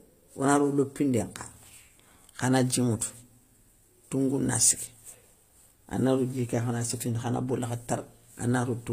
ona ro lopindé nkha, khana dji ŋwoutou, toungou na sigui, anaro djiké, khana séfindi khana boli kha tarr, anaro